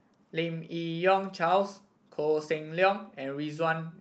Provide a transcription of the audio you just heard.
Lim Yi Yong Charles Koh Seng Leong and Ridzwan